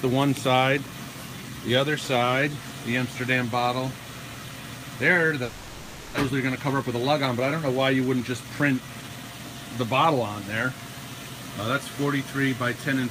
the one side. The other side, the Amsterdam bottle, there that supposedly you're going to cover up with a lug on, but I don't know why you wouldn't just print the bottle on there. Uh, that's 43 by 10 and